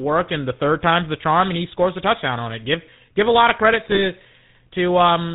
worked, and the third time's the charm, and he scores a touchdown on it. Give give a lot of credit to to um